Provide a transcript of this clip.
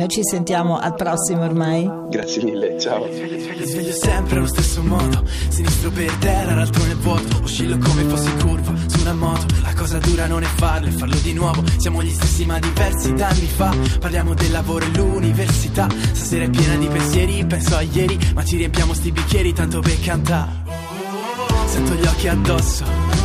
ci sentiamo al prossimo ormai. Grazie mille, ciao. Sveglio sempre allo stesso modo, sinistro per terra, l'altro nel vuoto, oscillo come fossi curva su una moto, la cosa dura non è farlo e farlo di nuovo, siamo gli stessi ma diversi da anni fa Parliamo del lavoro e l'università Stasera è piena di pensieri, penso a ieri Ma ci riempiamo sti bicchieri tanto per cantare Sento gli occhi addosso